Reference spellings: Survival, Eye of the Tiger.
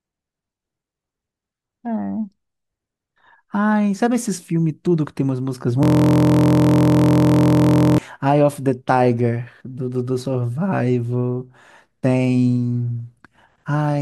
É. Ai, sabe esses filmes tudo que tem umas músicas muito Eye of the Tiger, do, do, do Survival. Tem. Ai,